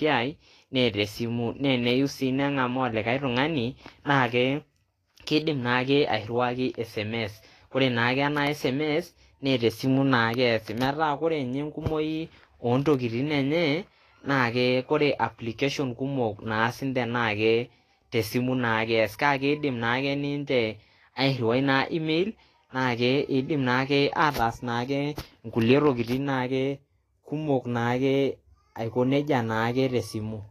esiai nee te simu, nee eneyu sii neng'amaa olikai tung'ani naake kidim naake airiwaki sms kore naake ena sms naa te simu naake easi. Metaa kore nye enkumoi o ntokitin enye naake kore application kumok naas ninje naa te simu naake ees. Kake indim naake ninje airiwai email naake idim naake ataas naake nkulie tokitin naake kumok naake aiko neija naake te simu.